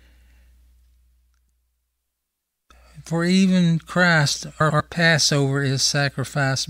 For even Christ, our Passover, is sacrificed